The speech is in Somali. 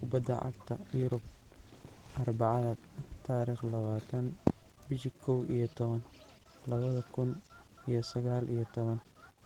Kubadda Cagta Yurub Arbacada tarikh lawatan bishi kow iyo towan lawadha kun iyo saqal iyo tawan: